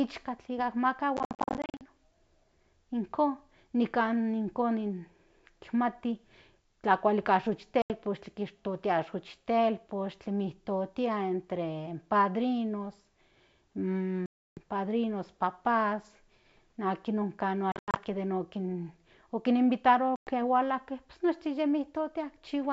ishkatl maka huan padrino ijkon nikan ijkon ni kishmati tlatotia in xochitelpoch mitotia in entre padrinos papas akin nonke hualajke okinintaroske hualajke pues noshtin yi mototia chihua